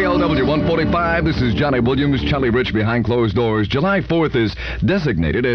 145. This is Johnny Williams, Charlie Rich behind closed doors. July 4th is designated as